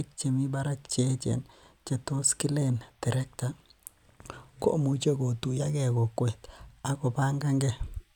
chemii barak chetos kilelen terekta komuche kotuyoke kokwet ak kobangange